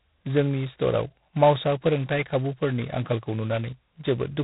जोंनि स्ट'रआव मावसा फोरोंथाय खाबुफोरनि आंखालखौ नुनानै जोबोद